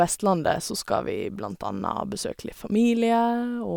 Vestlandet så skal vi blant anna besøke litt familie